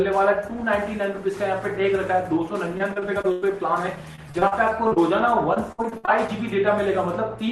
वाला है to ninety nine rupees का यहाँ पे टेक रखा है दो सौ निन्यानवे रुपए का दोस्तों ये प्लान है जहाँ पे आपको रोजाना 1.5 जीबी डेटा मिलेगा मतलब तीन